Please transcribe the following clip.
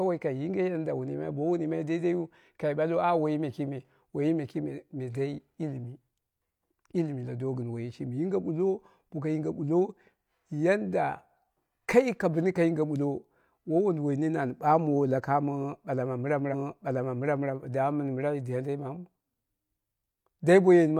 kai yinge yadda wun yimai bo wo wun yimmaiyu adidaiyu kai balwa awo woiyi me kime, woiyi me kime, ilimi na do gɨn woiyi shimi, yinge ɗullo yadda kai ka bɨni ka yinge ɓullo woi wonduwoi nini an ɓa mowo la kamo ɓala ma mɨra mɨra ma dama mɨn mɨrai diyandai mammui dai bo yeni